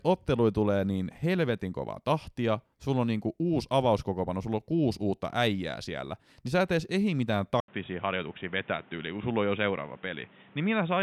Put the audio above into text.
otteluja tulee niin helvetin kovaa tahtia, sulla on niinku uusi avauskokopano, sulla on kuusi uutta äijää siellä, niin sä et edes ehdi mitään taktisia harjoituksia vetää tyyliin, kun sulla on jo seuraava peli. Niin millä sä